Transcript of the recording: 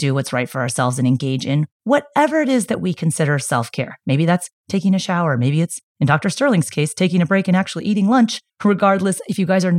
do what's right for ourselves and engage in whatever it is that we consider self care. Maybe that's taking a shower. Maybe it's, in Dr. Sterling's case, taking a break and actually eating lunch. Regardless, if you guys are